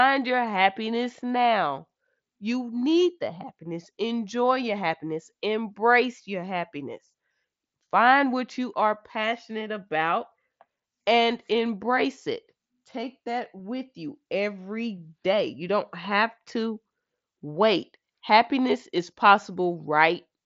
Find your happiness now. You need the happiness. Enjoy your happiness. Embrace your happiness. Find what you are passionate about and embrace it. Take that with you every day. You don't have to wait. Happiness is possible right